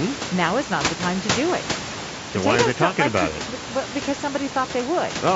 Hmm? Now is not the time to do it. So potatoes why are they talking like about to, it? because somebody thought they would. Oh.